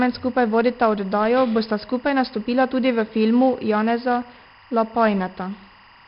skupaj vodita oddajo, bosta skupaj nastopila tudi v filmu Janeza Lapajneta.